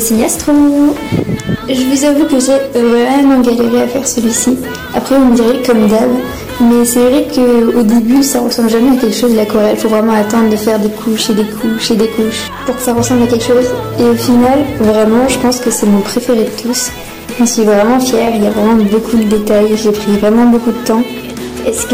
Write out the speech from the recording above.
astro Je vous avoue que j'ai vraiment galéré à faire celui-ci. Après, vous me direz comme d'hab, mais c'est vrai qu'au début, ça ressemble jamais à quelque chose Il Faut vraiment attendre de faire des couches et des couches et des couches pour que ça ressemble à quelque chose. Et au final, vraiment, je pense que c'est mon préféré de tous. J'en suis vraiment fière, il y a vraiment beaucoup de détails, j'ai pris vraiment beaucoup de temps. Est-ce que